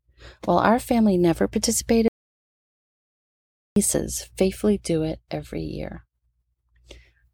While our family never participated nieces faithfully do it every year.